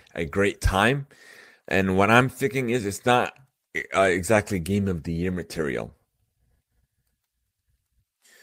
a great time. And what I'm thinking is it's not uh, exactly game of the year material.